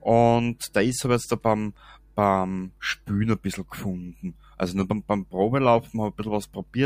und da ist aber jetzt da beim, beim Spülen ein bisschen gefunden. Also nur beim, beim Probelaufen habe ich ein bisschen was probiert